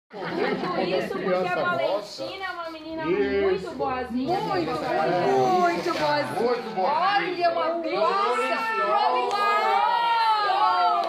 Digo isso porque a Valentina é uma menina isso. muito boazinha. Muito, muito, é. muito boazinha. Muito boazinha. Olha, uma